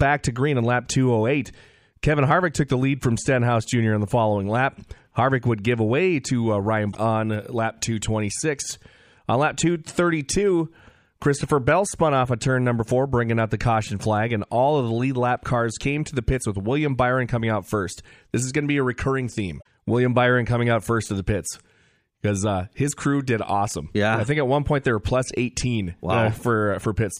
back to green in lap 208. Kevin Harvick took the lead from Stenhouse Jr. in the following lap. Harvick would give away to uh, Ryan on lap 226. On lap 232, Christopher Bell spun off a turn number four, bringing out the caution flag, and all of the lead lap cars came to the pits with William Byron coming out first. This is going to be a recurring theme. William Byron coming out first to the pits because uh, his crew did awesome. Yeah, I think at one point they were plus eighteen. Uh, wow. Uh, for for pit